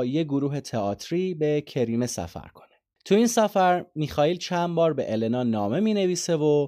یه گروه تئاتری به کریمه سفر کنه. تو این سفر میخائیل چند بار به النا نامه مینویسه و